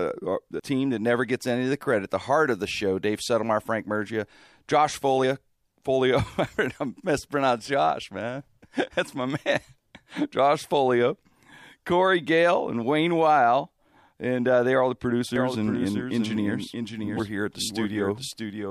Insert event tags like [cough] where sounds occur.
uh, the team that never gets any of the credit, the heart of the show, Dave Settlemyer, Frank Mergia, Josh Folia. Folio, I [laughs] mispronounced Josh, man. [laughs] That's my man. [laughs] Josh Folio, Corey Gale, and Wayne Weil. And uh, they are all the producers and, and engineers. And we're here at the studio.